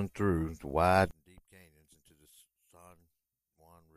through the wide and deep canyons into the San Juan